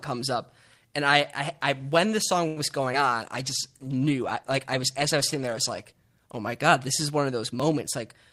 comes up, and I I, I when the song was going on, I just knew I like I was as I was sitting there, I was like, oh my god, this is one of those moments like.